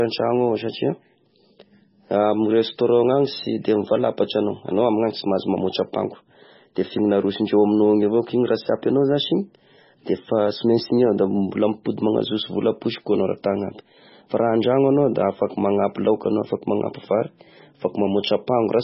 an-tragno ôh satria amy restaurant ny agny sy de mivalapatry agnao, agnao amy ny agny sy mahazo mamotry ampango, de fihy nandrosondreo igny avao, igny raha sy ampy agnao zashy defa sy mainsy igny ao da mbola mipody manazosy vola am-posy koa agnao raha ta anampy, fa raha an-dragno agnao da afaky manampy laoky agnao, afaky manampy vary, afaky mamotry ampango raha